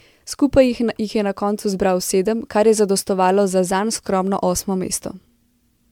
Skupaj jih je na koncu zbral sedem, kar je zadostovalo za zanj skromno osmo mesto.